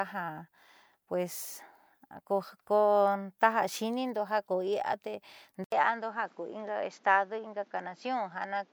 taja pues ko taja xi'inindo ja ko iia teende'eando ja ku inga estado ingaaka nación janaku